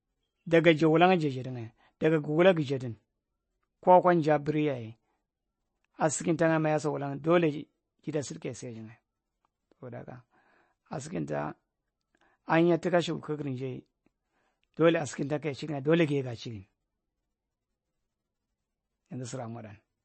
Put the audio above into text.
ɗaga jawulangya jadingya daga guwu la gujadin ko akwaja biryaye asikintangun majasasa wulangue ɗole jaga sidi kaja siyaa jingyae saboɗa haka asikinta’a ahinya tuka ashu kudu kugir jae vole asikinta kaya chiti nga ɗole kaya chiri. Nigi tusira modan.